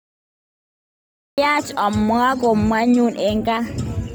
Kiyach amween kamet nyun eng gaa.